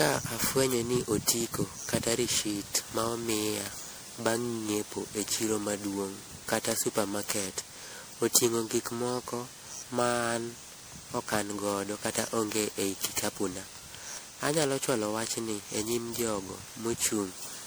ka afwenyo ni otiko kata receipt ma omiya bang ng'iepo e chiro maduong kata supermarket oting'o gikmoko maan okan godo kata onge ei kikapu na. Anyalo chwalo wachni enyim jogo mochung'